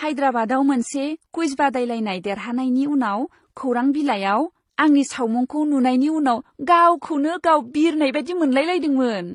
हायद्राबादाव मोनसे कुइज बादायलायनाय देरहानायनि उनाव खौरां बिलाइआव आंनि सावमुंखौ नुनायनि उनाव गावखौनो गाव बिरनाय बायदि मोनलाय लायदोंमोन।